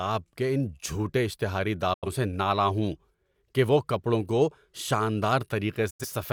آپ کے ان جھوٹے اشتہاری دعووں سے نالاں ہوں کہ وہ کپڑوں کو شاندار طریقے سفید